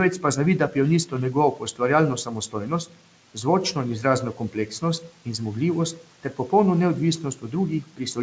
Pevec pa zavida pianistu njegovo poustvarjalno samostojnost, zvočno in izrazno kompleksnost in zmogljivost ter popolno neodvisnost od drugih pri solističnem